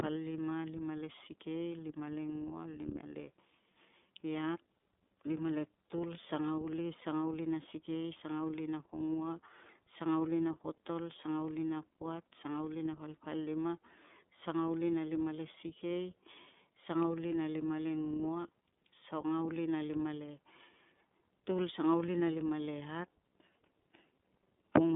palpalima, limalesikei, limalengua, limaleiat, limaletul, sangauli. Sangauli na sikei, sangauli na pongua, sangauli na potol, sangauli na puat, sangauli na palpalima, sangauli na limale sikei, sangauli na lima lengua, sangauli na lima letul, sangauli na lima le iat, pongua